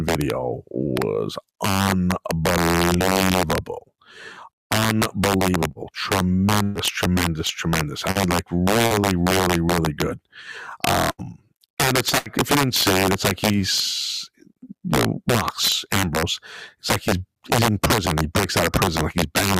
video was unbelievable unbelievable tremendous tremendous tremendous i mean like really really really good um and it's like if you didn't see it it's like he's you know, Mox Ambrose. It's like he's he's in prison. He breaks out of prison, like he's banging